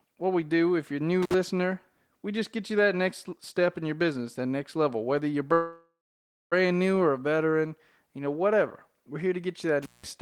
what we do if you're a new listener, we just get you that next step in your business, that next level, whether you're brand new or a veteran, you know, whatever. We're here to get you that